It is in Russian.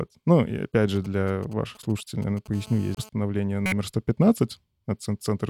Ну, и опять же, для ваших слушателей, наверное, поясню, есть постановление номер 115 от Центра